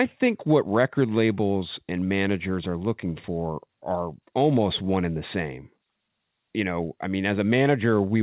think what record labels and managers are looking for are almost one and the same. You know, I mean, as a manager, we